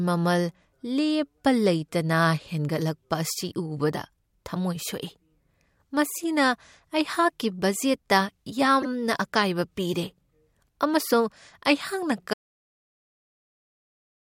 ꯃꯃꯜ ꯂꯦꯞꯄ ꯂꯩꯇꯅ ꯍꯦꯟꯒꯠꯂꯛꯄ ꯑꯁꯤ ꯎꯕꯗ ꯊꯝꯃꯣꯏ ꯁꯣꯛꯏ ꯫ ꯃꯁꯤꯅ ꯑꯩꯍꯥꯛꯀꯤ ꯕꯖꯦꯠꯇ ꯌꯥꯝꯅ ꯑꯀꯥꯏꯕ ꯄꯤꯔꯦ, ꯑꯃꯁꯨꯡ ꯑꯩꯍꯥꯛꯅ